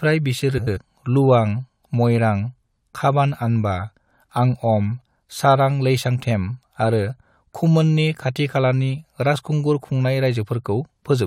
बिसोरो लुवां, मइरां, खाबान-आनबा, आंअम, सारां-लेइसांथेम आरो खुमोनननि खाथि खालानि राजखुंगुर खुंनाय रायजोफोरखौ